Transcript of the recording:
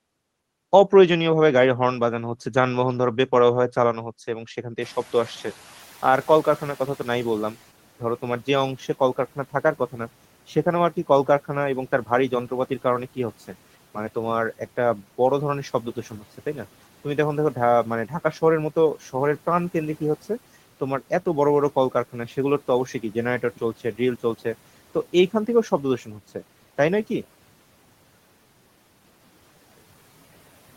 অপ্রয়োজনীয়ভাবে গাড়ির হর্ন বাজানো হচ্ছে যানবাহন ধরো বেপরোয়াভাবে চালানো হচ্ছে এবং সেখান থেকে শব্দ আসছে আর কলকারখানার কথা তো নাই বললাম ধরো তোমার যে অংশে কলকারখানা থাকার কথা না সেখানেও আর কি কলকারখানা এবং তার ভারী যন্ত্রপাতির কারণে কি হচ্ছে মানে তোমার একটা বড় ধরনের শব্দ দূষণ হচ্ছে তাই না তুমি তখন দেখো ঢা- মানে ঢাকা শহরের মতো শহরের প্রাণ কেন্দ্রে কি হচ্ছে তোমার এত বড় বড় কলকারখানা সেগুলোর তো অবশ্যই কি জেনারেটর চলছে ড্রিল চলছে তো এইখান থেকেও শব্দ দূষণ হচ্ছে তাই নয় কি